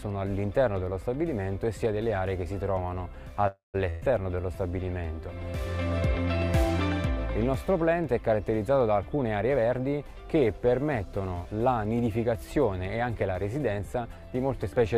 sono all'interno dello stabilimento e sia delle aree che si trovano all'esterno dello stabilimento. Il nostro plant è caratterizzato da alcune aree verdi che permettono la nidificazione e anche la residenza di molte specie